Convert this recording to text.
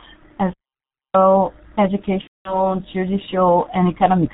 as cultural, educational, judicial and economic